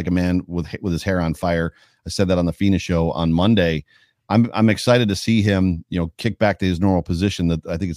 a man with with his hair on fire. I said that on the Fina show on Monday. I'm I'm excited to see him, you know, kick back to his normal position. That I think it's